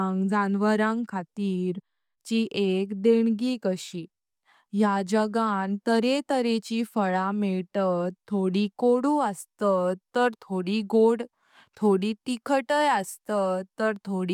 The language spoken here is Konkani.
जनवारांग खातीर ची एक डेंगी कशी। या जगान तारे तारे ची फळ मेंतात। थोडी कडू अस्तात तार थोडी गोड थोडी तिखटाय अस्तात तार थोडी